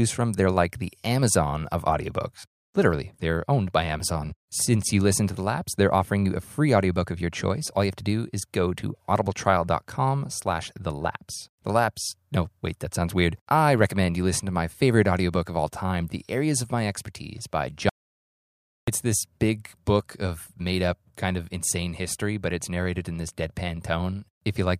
from, they're like the Amazon of audiobooks. Literally, they're owned by Amazon. Since you listen to the lapse, they're offering you a free audiobook of your choice. All you have to do is go to audibletrial.com slash the lapse. The lapse, no, wait, that sounds weird. I recommend you listen to my favorite audiobook of all time, The Areas of My Expertise by John It's this big book of made up, kind of insane history, but it's narrated in this deadpan tone. If you like